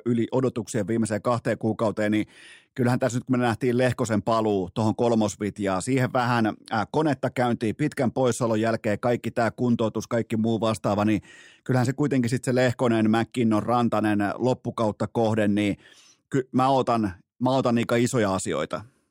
yli odotuksien viimeiseen kahteen kuukauteen, niin kyllähän tässä nyt kun me nähtiin Lehkosen paluu tuohon kolmosvitjaan, siihen vähän äh, konetta käyntiin pitkän poissaolon jälkeen, kaikki tämä kuntoutus, kaikki muu vastaava, niin kyllähän se kuitenkin sitten se Lehkonen, McKinnon, Rantanen äh, loppukautta kohden, niin ky- mä otan, mä otan niitä isoja asioita.